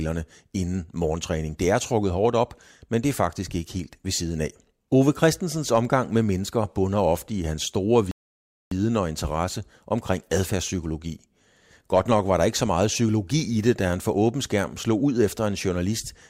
spillerne inden morgentræning. Det er trukket hårdt op, men det er faktisk ikke helt ved siden af. Ove Christensens omgang med mennesker bunder ofte i hans store viden og interesse omkring adfærdspsykologi. Godt nok var der ikke så meget psykologi i det, da han for åben skærm slog ud efter en journalist